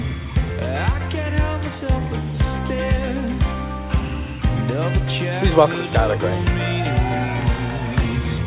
Please welcome Skylar Grey.